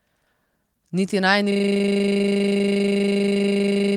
Niti najini